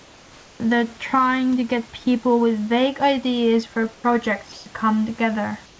They're trying to get people with vague ideas for projects to come together.